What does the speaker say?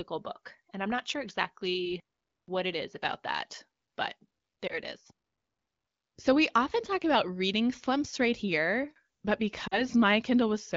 book. And I'm not sure exactly what it is about that, but there it is. So, we often talk about reading slumps right here, but because my Kindle was so